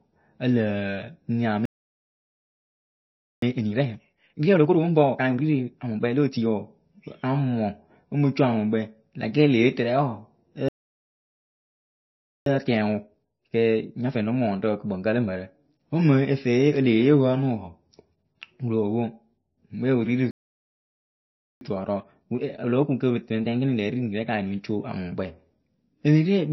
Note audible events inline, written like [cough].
ǝ lǝǝ nya me enirɛ enirɛ wɨ lo ko ro wɨŋ pǝ wǝǝ ka nyɩŋ wɨ ri rɨ amʊŋkpɛɛ lo otui wǝǝ a mɨ mɔŋ o mɨ co amʊŋkpɛɛ la kɛɛ le yee tɨrɛ wǝǝ a tɛŋ wɨ kee nya fɛɛ nɨ mɔŋ rɨ kɨkpɨŋkǝ lǝ mǝrǝ wǝ́ mɨŋ e lee yee e fee yee wɨ ǝnɨ wǝǝ wɨ loo poŋ me wɨ ri rɨ turɔɔrɔɔ [hesitation] wɨ lóo ku kɨ pɨŋ tɛŋ ekini le ri rɨ nyirɛ ka nyɩŋ nɨŋ co a mʊkpɛɛ enirɛ yɨ